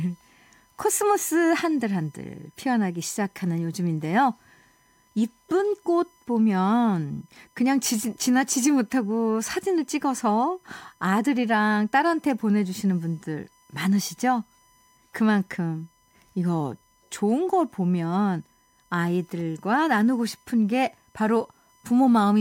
코스모스 한들한들 피어나기 시작하는 요즘인데요. 이쁜 꽃 보면 그냥 지지, 지나치지 못하고 사진을 찍어서 아들이랑 딸한테 보내주시는 분들 많으시죠? 그만큼 이거 좋은 걸 보면 아이들과 나누고 싶은 게 바로 부모 마음입니다.